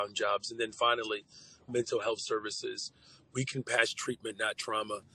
jobs. And then finally, mental health services. We can pass treatment, not trauma.